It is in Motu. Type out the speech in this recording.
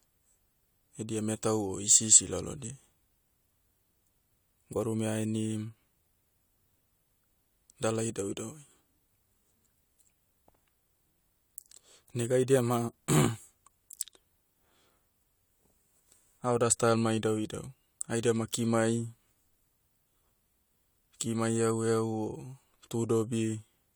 edia metau o hisi isi lalodiai. Gwarume ahenim, dala idauidauai. Nega haidia ma, haoda style ma idauidau. Haidia ma kimai. Kimai eaueau o, tudobi,